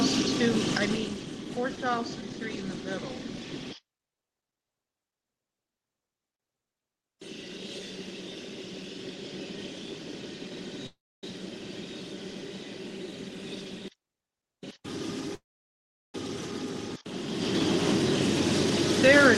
4002, I mean 4003 in the middle. There it